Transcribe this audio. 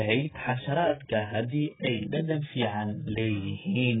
lahayd xasharaadka haddii ay dhadhan fiican leeyihiin?